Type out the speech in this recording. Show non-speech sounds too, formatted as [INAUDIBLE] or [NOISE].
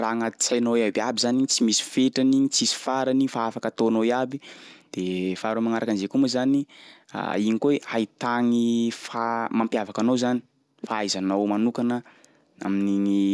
raha agnaty sainao iabiaby zany igny tsy misy fetrany igny, tsisy farany fa afaka ataonao iaby de faharoa magnaraka an'izay koa moa zany [HESITATION] igny koa e hahita gny fa- mampiavaka anao zany, fahaizanao manokana amin'igny